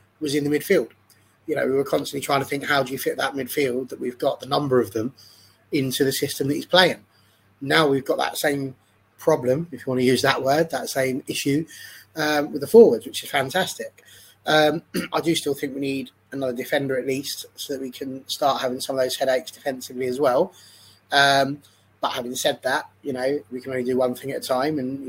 was in the midfield. You know, we were constantly trying to think, how do you fit that midfield that we've got the number of them into the system that he's playing? Now we've got that same problem, if you want to use that word, that same issue um, with the forwards, which is fantastic. Um, I do still think we need another defender at least so that we can start having some of those headaches defensively as well. Um, but having said that, you know, we can only do one thing at a time, and